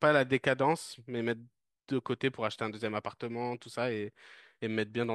pas la décadence, mais mettre de côté pour acheter un deuxième appartement, tout ça, et, et me mettre bien dans